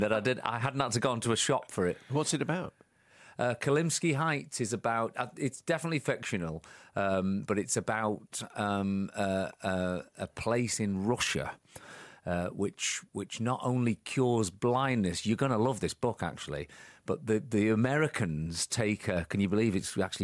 that I did. I hadn't had to go into a shop for it. What's it about? Uh, Kalimsky Heights is about. Uh, it's definitely fictional, um, but it's about um, uh, uh a place in Russia uh, which which not only cures blindness. You're going to love this book actually, but the the Americans take a, can you believe it's actually